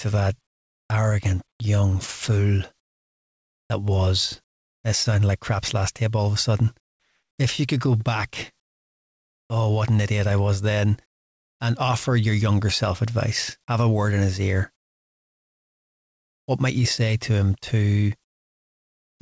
to that arrogant young fool that was, it sounded like Krapp's Last Tape all of a sudden. If you could go back, oh, what an idiot I was then, and offer your younger self advice, have a word in his ear. What might you say to him to